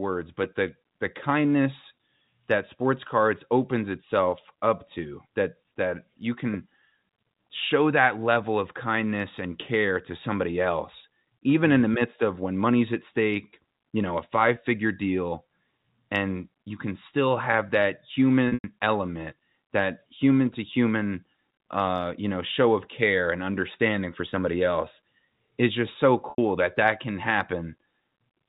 words, but the the kindness that sports cards opens itself up to that that you can show that level of kindness and care to somebody else even in the midst of when money's at stake you know a five figure deal and you can still have that human element that human to human uh, you know, show of care and understanding for somebody else is just so cool that that can happen,